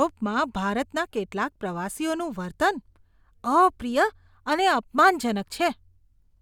યુરોપમાં ભારતના કેટલાક પ્રવાસીઓનું વર્તન અપ્રિય અને અપમાનજનક છે.